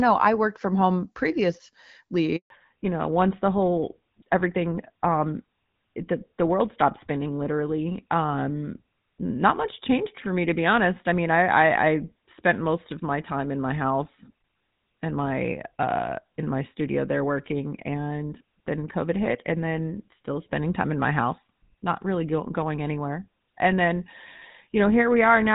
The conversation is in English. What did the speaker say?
know. I worked from home previously, you know, once the whole everything, um, the, the world stopped spinning literally. Um, not much changed for me to be honest. I mean, I, I, I spent most of my time in my house and my uh in my studio there working and then COVID hit and then still spending time in my house, not really go- going anywhere. And then you know, here we are